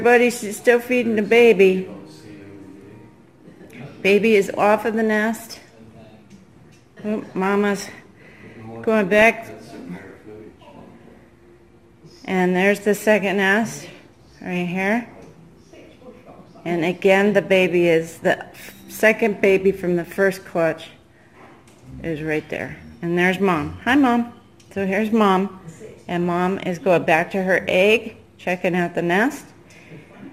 everybody's still feeding the baby. Baby is off of the nest. Oh, mama's going back. And there's the second nest right here. And again, the baby is the second baby from the first clutch is right there. And there's mom. Hi, mom. So here's mom. And mom is going back to her egg, checking out the nest.